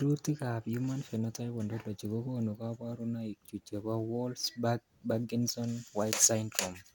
Sirutikab Human Phenotype Ontology kokonu koborunoikchu chebo Wolff Parkinson White syndrome.